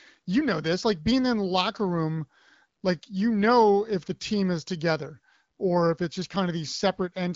you know this like being in the locker room like you know if the team is together or if it's just kind of these separate